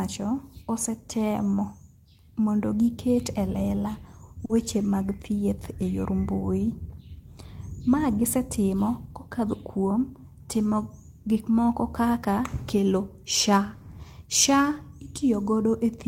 owacho osetemo mondo giket e lela weche mag thieth e yor mbui. Ma gisetimo kokadho kuom timo gikmoko kaka kelo sha. Sha itiyogodo e